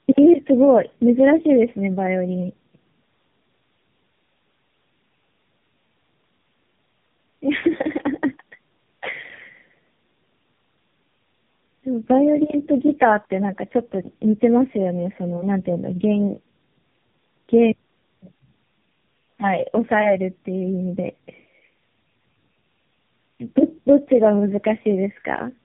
えー、すごい。珍しいですね、バイオリン。いや、でもバイオリンとギターってなんかちょっと似てますよね。その、なんていうんだ、弦、はい、抑えるっていう意味で。えど、どっちが難しいですか